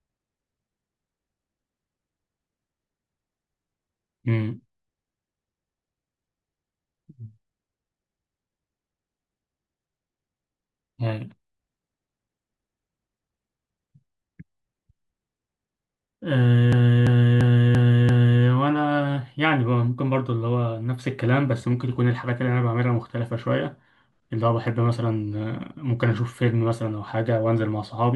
امم هاي أه وانا يعني بقى ممكن برضو اللي هو نفس الكلام بس ممكن يكون الحاجات اللي انا بعملها مختلفة شوية اللي هو بحب مثلا آه، ممكن اشوف فيلم مثلا او حاجة وانزل مع صحابي